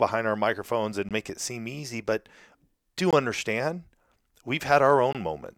behind our microphones and make it seem easy, but do understand we've had our own moments,